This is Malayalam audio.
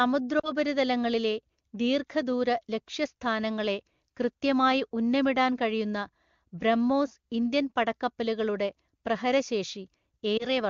സമുദ്രോപരിതലങ്ങളിലെ ദീര്ഘദൂരലക്ഷ്യസ്ഥാനങ്ങളെ കൃത്യമായി ഉന്നമിടാന്‍ കഴിയുന്ന ബ്രഹ്മോസ് ഇന്ത്യന്‍ പടക്കപ്പലുകളുടെ പ്രഹരശേഷി ഏറെ